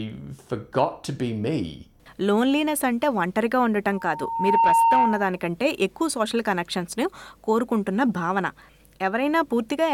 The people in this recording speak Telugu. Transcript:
forgot to be me. Loneliness అంటే ఒంటరిగా ఉండటం కాదు మీరు ప్రస్తుతం ఉన్నదానికంటే ఎక్కువ సోషల్ కనెక్షన్స్ని కోరుకుంటున్న భావన ఎవరైనా పూర్తిగా